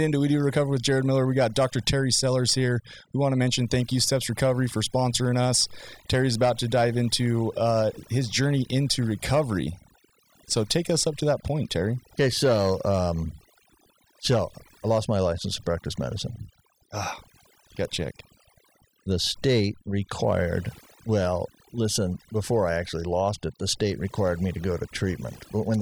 in to We Do Recover with Jared Miller. We got Dr. Terry Sellers here. We want to mention thank you Steps Recovery for sponsoring us. Terry's about to dive into uh, his journey into recovery. So take us up to that point, Terry. Okay, so um, so I lost my license to practice medicine. Ah, gut check. The state required. Well, listen, before I actually lost it, the state required me to go to treatment. But when